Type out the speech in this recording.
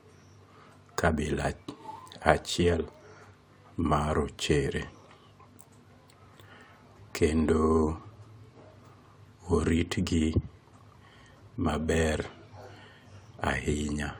kabila achiel marochere kendo oritgi maber ahinya.